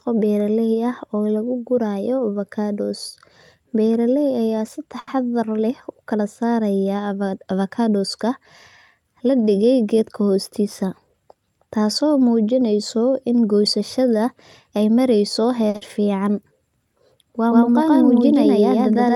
beeraley ah oo lugu gurayo ovacados, beeraley aya si taxadar leh ukala saaraya afokadoska ladhige gedka hostiisa, taaso muujineyso in gosashada ay mareyso heer fican, waa muqaal muujinaya dadalka iyo